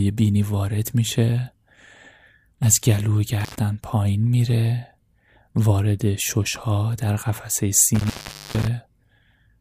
بینی وارد میشه از گلو گردن پایین میره وارد ششها در قفسه سینه میشه